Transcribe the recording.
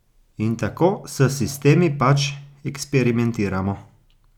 In tako s sistemi pač eksperimentiramo.